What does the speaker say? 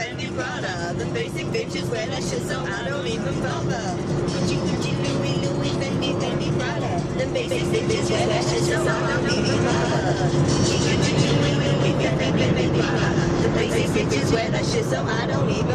Fendi, Prada. The basic bitches wear that shit, so I don't even bother. Gucci, Gucci, Louis, Louis, Fendi, Fendi, Prada. The basic bitches wear that shit, so I don't even bother. Gucci, Gucci, Louis, Louis, Fendi, Fendi, Prada. The basic bitches wear that shit, so I don't even